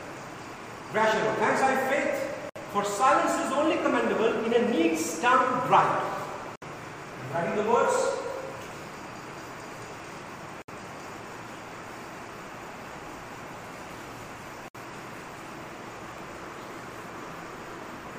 Rational, thanks I faith, for silence is only commendable in a neat's tongue dried. Writing the words.